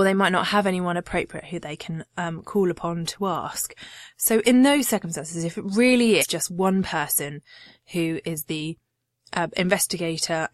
they might not have anyone appropriate who they can um, call upon to ask. So, in those circumstances, if it really just one person who is the uh, investigator